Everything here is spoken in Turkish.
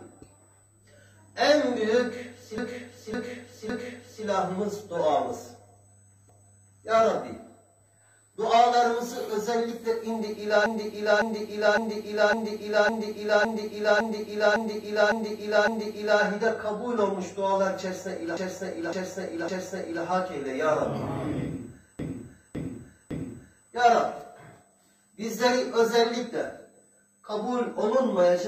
En büyük silahımız duamız. Ya Rabbi. Dualarımızı özellikle indi ilahide kabul olmuş dualar içerisinde ilhak eyle ya Rabbi. Ya Rabbi. Bizleri özellikle kabul olunmayacak